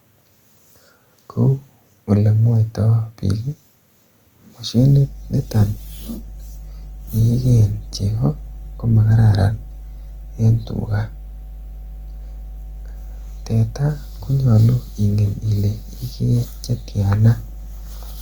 Ko ole mwaitai pii i, ko mashininiton ne kikeen cheko ka m kararan en tuga. Teta konyalu ingen ile ilee chetian any